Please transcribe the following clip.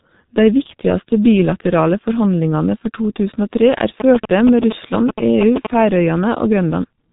Dei viktigaste bilaterale forhandlingane for 2003 er førte med Russland, EU, Færøyane og Grønland.